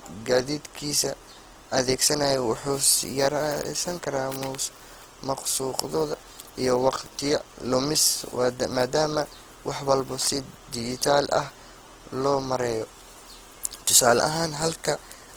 gaadiidkiisa. Adeeggan wuxuu yareynayaa musuqmaasuqa iyo waqti lumiska, maadaama wax walba si dijitaal ah loo maareeyo. Tusaale ahaan, halkii